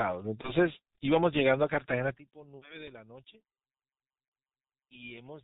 pesados. Entonces íbamos llegando a Cartagena tipo 9 de la noche y hemos